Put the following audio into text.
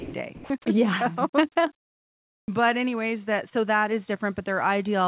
any day. yeah. So, but anyways, that so that is different. But their ideology